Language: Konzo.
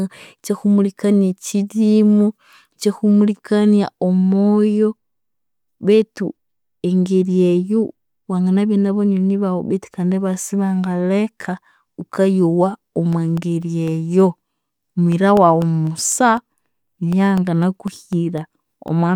ikyahumulikania ekyirimu, ikyahumulikania omoyo, betu engeri eyo wanginabya nabanywani baghu betu kandi ibabya isibangaleka ghukayowa omwangeri eyo. Mwira waghu musa niyo anginakuhira